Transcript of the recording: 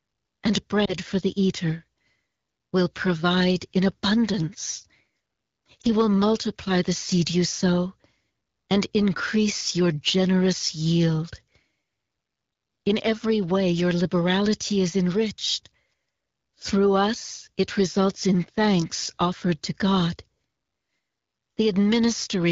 and bread for the eater will provide in abundance. He will multiply the seed you sow and increase your generous yield. In every way, your liberality is enriched. Through us, it results in thanks offered to God. The administering